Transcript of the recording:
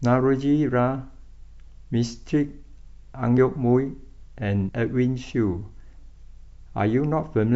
Navroji R Mistri Ang Yoke Mooi and Edwin Siew are you not familiar